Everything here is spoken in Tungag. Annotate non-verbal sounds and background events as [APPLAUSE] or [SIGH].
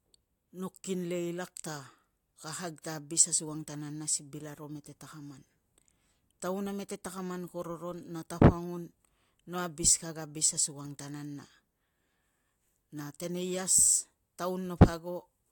no kinlei lak ta kakag ta abis asukang ta nana si bil aro mete takaman. Taun a mete takaman ko roron na [NOISE] tapangun no abis kag abis asukang ta nana. Na teneias taun no [NOISE] pa ago